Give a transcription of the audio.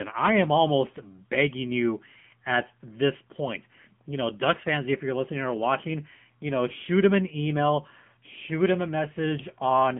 I am almost begging you at this point. You know, Ducks fans, if you're listening or watching, you know, shoot him an email, shoot him a message on,